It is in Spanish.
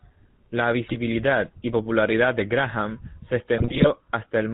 La visibilidad y popularidad de Graham se extendió hasta el